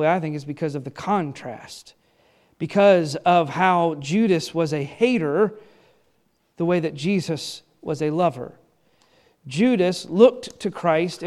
I think it's because of the contrast. Because of how Judas was a hater, the way that Jesus was a lover. Judas looked to Christ,